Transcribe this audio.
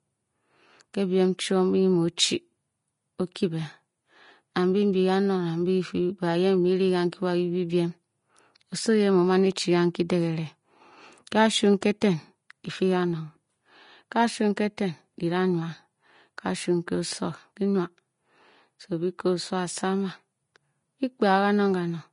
ke biem chio, mbi nyi mu o chi, o-kyebe a mbyi byi kanong nang bi, be ba yen muu bi ri kanki wa bi byi biem oso oyen mu o-man e-chi kanki degere ka shuu nke oso ki-fii kanong ka shuu nke oso ki-nwa. So bi ko oso asama bikpe a kanong kanong